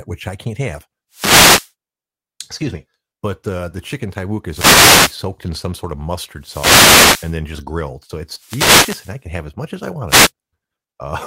it, which I can't have. Excuse me. But uh, the chicken taiwook is apparently soaked in some sort of mustard sauce and then just grilled. So it's delicious, and I can have as much as I want of it. Uh,